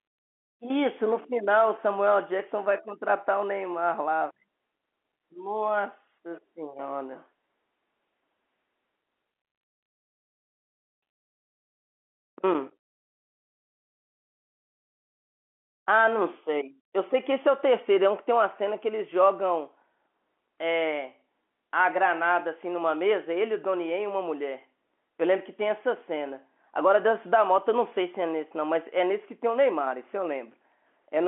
Isso, no final, o Samuel Jackson vai contratar o Neymar lá. Nossa Senhora. Ah, não sei. Eu sei que esse é o terceiro, é um que tem uma cena que eles jogam. é, a granada assim numa mesa, ele, o Donnie Yen e uma mulher. Eu lembro que tem essa cena. Agora, dessa da moto, eu não sei se é nesse não, mas é nesse que tem o Neymar, isso eu lembro. É no